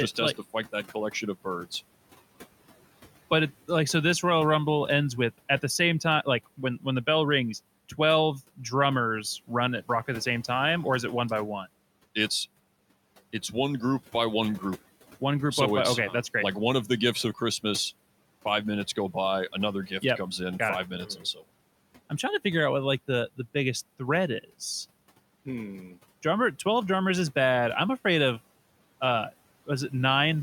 just has like, to fight that collection of birds. But it, like so, this Royal Rumble ends with at the same time, like when when the bell rings, twelve drummers run at Brock at the same time, or is it one by one? It's it's one group by one group. One group so by, okay, that's great. Like one of the gifts of Christmas, five minutes go by, another gift yep, comes in, five it. minutes, mm. and mm-hmm. so on. I'm trying to figure out what like the the biggest threat is. Hmm drummer 12 drummers is bad. I'm afraid of uh was it 9